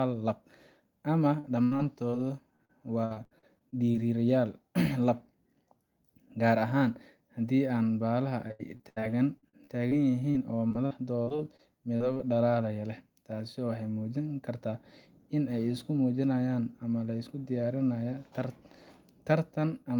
lab ah, ama dhamaantood waa dhirirayaal lab, gaar ahaan haddii baallaha ay taagan yihiin oo madaxooda midabbo dhalaalaya leh. Taasi waxay muujin kartaa in ay isku muujinayaan ama ay isku diyaarinayaan tartan